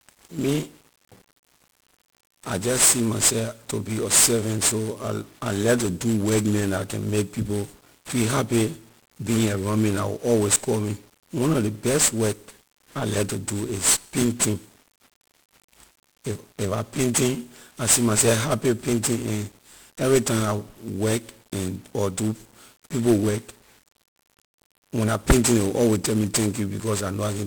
Me, I jeh see my she to be a servant so I like to do work neh la can make people feel happy being around me la will always call me one lor ley best work I like to do is painting if if I painting I see myself happy painting and everytime I work and or do people work when la painting ley will always tell me thank you because I know I can